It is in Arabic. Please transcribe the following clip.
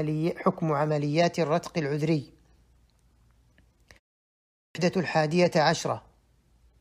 عملي حكم عمليات الرتق العذري الوحدة الحادية عشرة